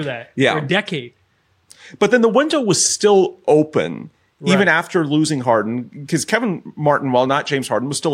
that yeah. for a decade. But then the window was still open. Right. Even after losing Harden, because Kevin Martin, while not James Harden, was still